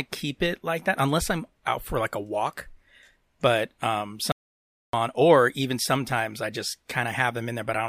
of keep it like that unless I'm out for like a walk. But um, sometimes on, or even sometimes I just kind of have them in there, but I don't